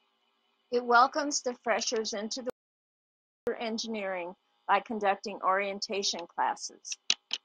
It welcomes the freshers into the engineering by conducting orientation classes.